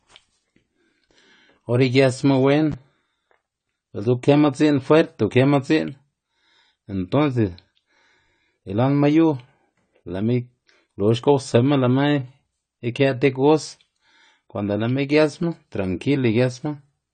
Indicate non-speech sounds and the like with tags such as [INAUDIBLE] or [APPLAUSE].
[NOISE] or igësma wen, bi'ltsa ukema dzi'n ferte ukema dzi'n entonse ilanma yu lë'ma lox gowstsë'ma lë'ma ikë' ti gos konde lë'ma igësma trankilo igësma.